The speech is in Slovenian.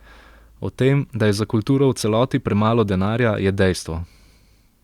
O tem, da je za kulturo v celoti premalo denarja, je dejstvo.